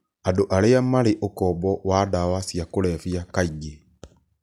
Andũ arĩa marĩ ũkombo wa ndawa cia kũrebia kaingĩ